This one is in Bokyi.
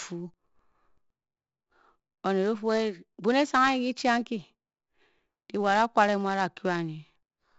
fwu. oned o-fu eeh bunesang anyi ke chi anki, wo a-da-a kware mu a-da kyu anyi.